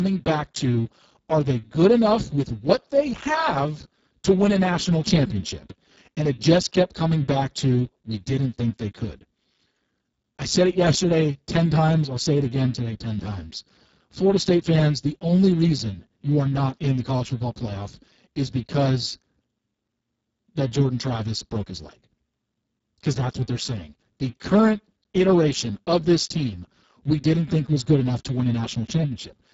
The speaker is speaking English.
coming back to are they good enough with what they have to win a national championship? And it just kept coming back to we didn't think they could. I said it yesterday 10 times. I'll say it again today 10 times. Florida State fans, the only reason you are not in the college football playoff is because that Jordan Travis broke his leg. Because that's what they're saying. The current iteration of this team we didn't think was good enough to win a national championship.